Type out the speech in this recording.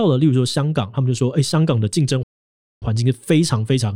了例如说香港，他们就说，哎，香港的竞争环境是非常非常